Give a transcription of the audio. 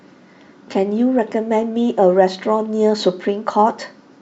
can you recommend me a restaurant near Supreme Court